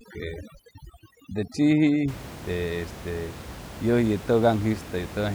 porque te chiji te este yeji, yu teganjista te teganjista